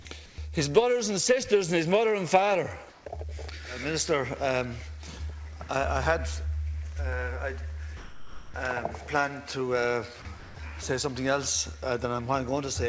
His brothers and sisters and his mother and father. Uh, Minister, um, I, I, had uh, I um, planned to uh, say something else uh, than I'm going to say